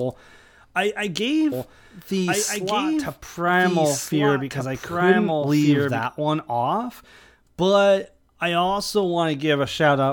I, I gave the slot to Primal Fear because I couldn't leave that one off. But I also want to give a shout out